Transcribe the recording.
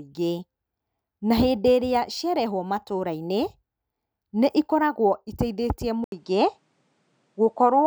mũingĩ. Na hĩndĩ ĩrĩa ciarehwo matũra-inĩ nĩcikoragwo citeithĩtie mũingĩ gũkorwo